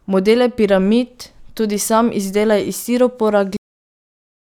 Modele piramid tudi sam izdelaj iz stiropora,